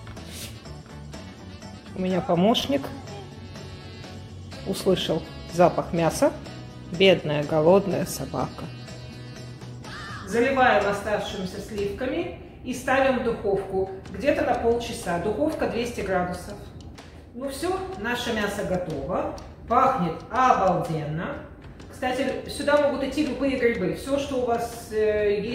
У меня помощник услышал запах мяса. Бедная голодная собака заливаем оставшимися сливками и ставим в духовку где-то на полчаса. Духовка 200 градусов. Ну все, наше мясо готово. Пахнет обалденно. Кстати, сюда могут идти любые грибы. Все, что у вас э,